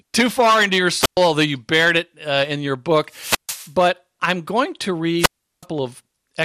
too far into your soul, although you bared it uh, in your book. But I'm going to read couple of